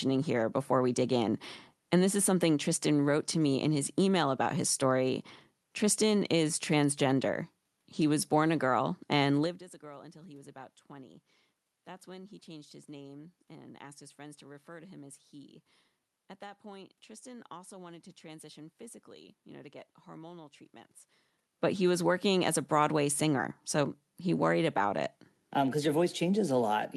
mentioning here before we dig in, and this is something Trystan wrote to me in his email about his story. Trystan is transgender. He was born a girl and lived as a girl until he was about 20. That's when he changed his name and asked his friends to refer to him as he. At that point, Trystan also wanted to transition physically, you know, to get hormonal treatments. But he was working as a Broadway singer, so he worried about it because um, your voice changes a lot.